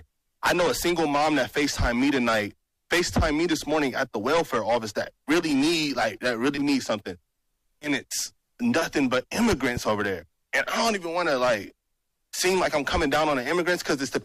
I know a single mom that FaceTime me tonight, FaceTime me this morning at the welfare office that really need like that really needs something. And it's nothing but immigrants over there. And I don't even want to like seem like I'm coming down on the immigrants because it's the